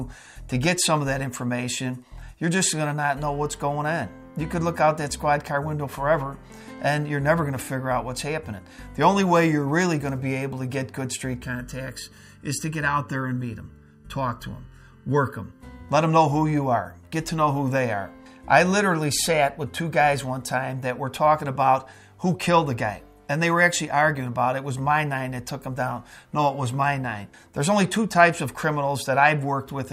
to get some of that information, you're just going to not know what's going on. You could look out that squad car window forever and you're never going to figure out what's happening. The only way you're really going to be able to get good street contacts is to get out there and meet them, talk to them, work them, let them know who you are, get to know who they are. I literally sat with two guys one time that were talking about who killed the guy. And they were actually arguing about it. it was my nine that took him down. No, it was my nine. There's only two types of criminals that I've worked with